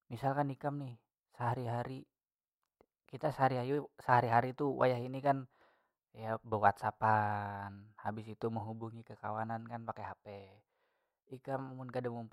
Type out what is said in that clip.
misalkan ikam nih sehari hari kita sehari hayuyu- sehari hari tu wayahini kan ya bewhatsappan habis itu mehubungi kakawanan kan pakai hp, ikam mun kada